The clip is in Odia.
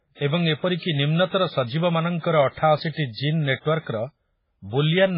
ଏବଂ ଏପରିକି ନିମ୍ନତର ସଜୀବମାନଙ୍କର ଅଠାଅଶିଟି ଜିନ୍ ନେଟୱର୍କର ବୂଲିଆନ୍